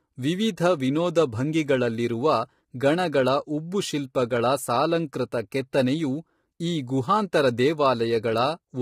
ವಿವಿಧ ವಿನೋದ ಭಂಗಿಗಳಲ್ಲಿರುವ ಗಣಗಳ ಉಬ್ಬುಶಿಲ್ಪಗಳ ಸಾಲಂಕೃತ ಕೆತ್ತನೆಯು ಈ ಗುಹಾಂತರ ದೇವಾಲಯಗಳ